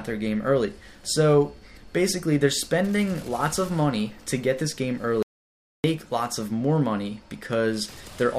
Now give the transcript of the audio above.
their game early. So basically they're spending lots of money to get this game early make lots of more money because they're